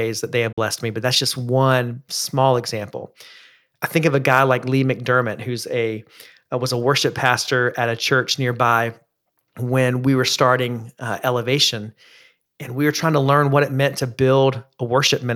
ways that they have blessed me, but that's just one small example. I think of a guy like Lee McDermott, who's a, uh, was a worship pastor at a church nearby when we were starting uh, Elevation. And we were trying to learn what it meant to build a worship